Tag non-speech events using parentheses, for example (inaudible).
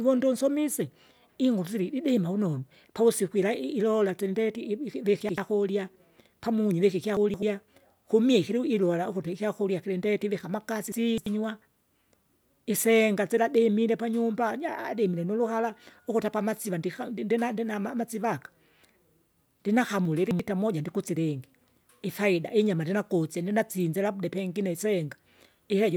uvundo unsomise, ingufili idima unonu, povosikwilai ilola silindeti iviki vika ikyakurya, pamunyi ivika ikyakurya, (noise) kumie ikilui ilola ukuti ikyarya kilindeti vika amakasi sisnywa, isenga siladimile panyumba, anya- adimile nuluhala, ukuta apamasiva ndika ndindina ndina ama- amasivaka. Ndinakamuli ilita moja ndikusi ilingi, ifaida inyama ndinakusye ndinasinzira labda ipengine isenga, ihera ijo